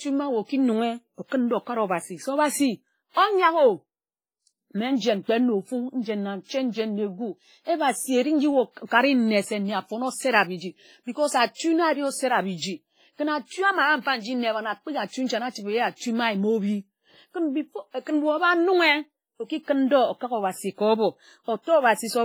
ma ye oki nonghe okun okare obhasi se obhasi ónyak o mme njen kpe na ofu njen na nchen njen na egu ebasi eriń nji ye okari nne se de nne afoń osera- biji because átu na areh osera-biji ken ātu ama ába nne tad akpinghi átu nchane achibe ye ātu ma ye áyim óbi ken before ken ye ōba nonghe oki kún ndō okak obhasi ka ōbo ōtor obhasi se